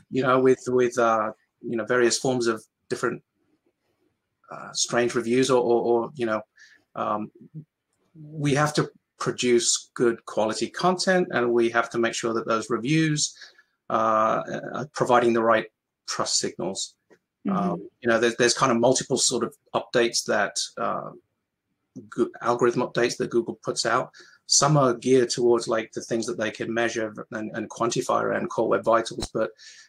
you know, with with uh, you know various forms of different uh, strange reviews or, or, or you know um, we have to produce good quality content and we have to make sure that those reviews uh, are providing the right trust signals mm-hmm. um, you know there's, there's kind of multiple sort of updates that uh, go- algorithm updates that google puts out some are geared towards like the things that they can measure and, and quantify around core web vitals but